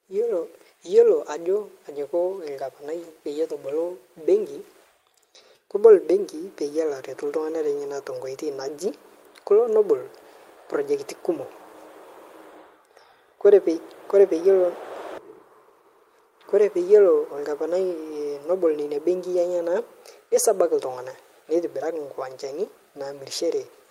Yiolo Ajo Iko orgavanai pee ebok benki kebol benki pee etumoki atalaa iltung'ana lenyena tenkoitoi kelo nebolo projecti kumok ore peyie elo orgavanai nebolo ena benki sabaki iltung'ana nitobiraki nkiwanjani namirishore